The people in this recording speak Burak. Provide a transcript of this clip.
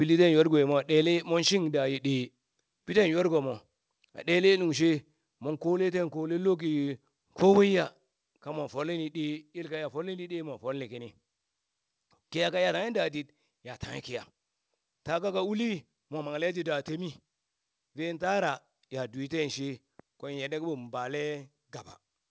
pili ten yorgo mo ɗele mon shing daye ɗee, piten yorgomo ɗele ye nungshe, mon kole ten kole loki kowaiya, kamo foline ɗee yelka ya folini ɗee mo folni kini, kiya kaya tanghe dadit ya tanghe kiya, takaka uli mo mangle ti da temi, veen tara ya dwi ten she, kwen yanda kabon bale gaba